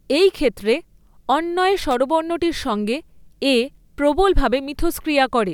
এই ক্ষেত্রে অণ্বয়ে স্বরবর্ণটির সঙ্গে এ প্রবলভাবে মিথস্ক্রিয়া করে।